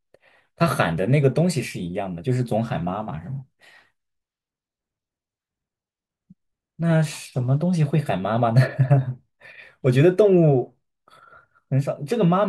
他喊的那个东西是一样的，就是总喊妈妈，是吗？那什么东西会喊妈妈呢？我觉得动物很少。这个妈